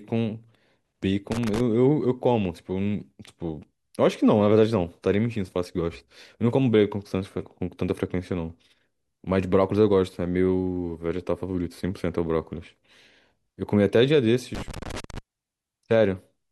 bacon. Bacon, eu, eu, eu como, tipo, eu não- tipo, eu acho que não, na verdade não, estaria mentindo se falasse que gosto. Eu não como bacon com tanta, fre- com tanta frequência, não. Mas brócolis eu gosto, é meu vegetal favorito, 100% é o brócolis. Eu comi até dia desses, sério,